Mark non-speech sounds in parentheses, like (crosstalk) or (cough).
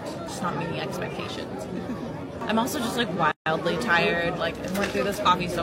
just not meeting expectations. (laughs) I'm also just like wildly tired. Like I went through this coffee so